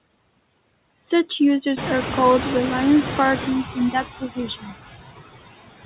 Such users are called "reliance parties" in that provision.